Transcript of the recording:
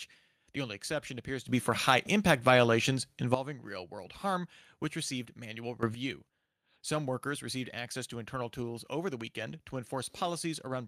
The only exception appears to be for high impact violations involving real world harm, which received manual review. Some workers received access to internal tools over the weekend to enforce policies around